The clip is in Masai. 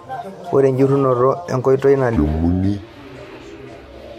Ore enjurunoto onkoitoi nalimuni